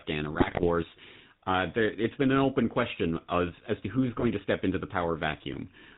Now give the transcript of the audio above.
afghan iraq wars uh, there, it's been an open question as, as to who's going to step into the power vacuum